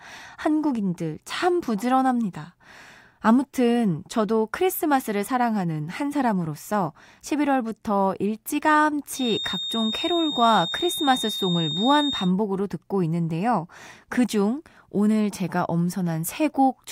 한국인들 참 부지런합니다. 아무튼 저도 크리스마스를 사랑하는 한 사람으로서 11월부터 일찌감치 각종 캐롤과 크리스마스 송을 무한 반복으로 듣고 있는데요. 그 중 오늘 제가 엄선한 세 곡